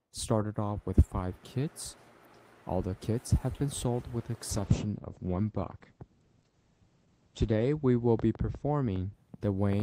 started off with 5 kits all the kits have been sold with the exception of one buck. Today we will be performing the weighing